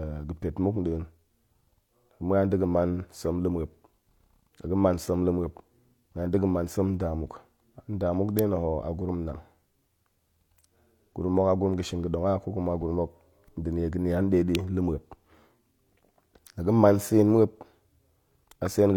ga̱ pet muk nɗin, ma̱an da̱ ga̱ man sem luu muop, la gall man sem luu muop, ma̱an da̱ ga̱ man sem nda muk. nda muk nɗe na̱ ho a gurum nnang, a gurum ga̱ shin ga̱ ɗong a ko kuma gurum hok, nda̱ nie ga̱ nian nɗe ɗi luu muop. la ga̱ man tsen muop, a tsen